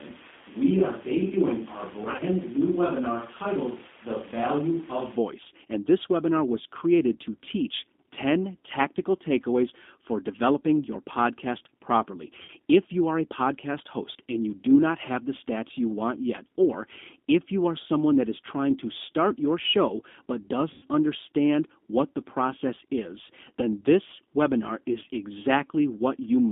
we are debuting our brand new webinar titled The Value of Voice, and this webinar was created to teach 10 tactical takeaways for developing your podcast properly. If you are a podcast host and you do not have the stats you want yet, or if you are someone that is trying to start your show but doesn't understand what the process is, then this webinar is exactly what you